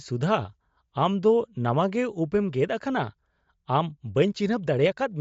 ᱥᱩᱫᱷᱟ, ᱟᱢ ᱫᱚ ᱱᱟᱣᱟᱜᱮ ᱩᱯᱮᱢ ᱜᱮᱫ ᱟᱠᱟᱱᱟ ! ᱟᱢ ᱵᱟᱹᱧ ᱪᱤᱱᱦᱟᱹᱯ ᱫᱟᱲᱮᱭᱟᱠᱟᱫ